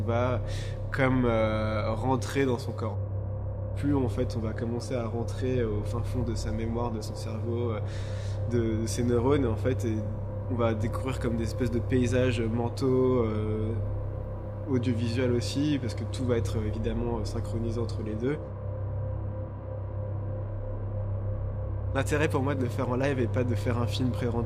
va comme euh, rentrer dans son corps. Plus en fait on va commencer à rentrer au fin fond de sa mémoire, de son cerveau, euh, de, ses neurones et en fait on va découvrir comme des espèces de paysages mentaux, euh, audiovisuels aussi, parce que tout va être évidemment synchronisé entre les deux. L'intérêt pour moi de le faire en live et pas de faire un film pré-rendu,